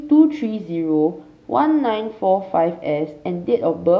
two three zero one nine four five S and date of birth